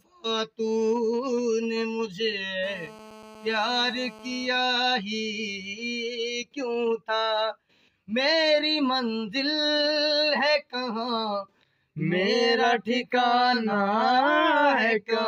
तूने मुझे प्यार किया ही क्यों था मेरी मंजिल है कहाँ मेरा ठिकाना है